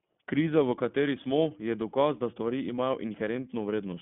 Kriza v kateri smo, je dokaz, da stvari imajo inherentno vrednost.